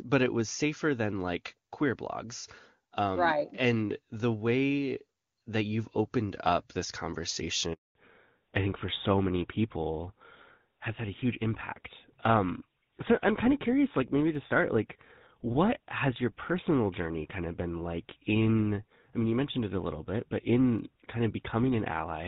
but it was safer than like queer blogs. Um, right. And the way that you've opened up this conversation, I think for so many people, has had a huge impact. Um, so I'm kind of curious, like maybe to start, like what has your personal journey kind of been like in? I mean, you mentioned it a little bit, but in kind of becoming an ally